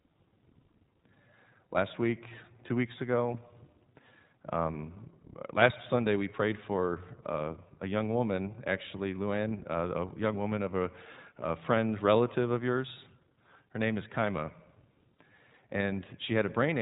Last week, two weeks ago, um, last Sunday we prayed for uh, a young woman, actually, Luann, uh, a young woman of a, a, friend, relative of yours. Her name is Kaima. And she had a brain